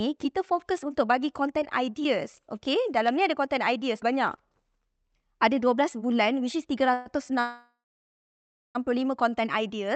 ni kita fokus untuk bagi content ideas. Okay dalam ni ada content ideas banyak. Ada 12 bulan which is 365 content ideas